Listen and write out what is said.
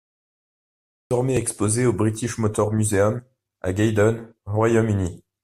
désormais exposée au British Motor Museum à Gaydon, Royaume-Uni.